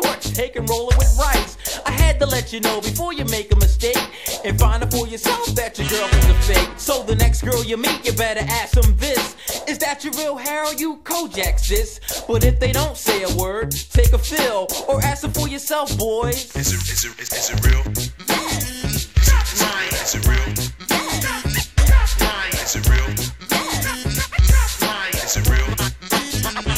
take and roll it with rice. I had to let you know before you make a mistake and find out for yourself that your girl was a fake. So the next girl you meet, you better ask them this: Is that your real hair or you Kojak sis? But if they don't say a word, take a fill or ask them for yourself, boys. Is it is it is, is it real? Yes.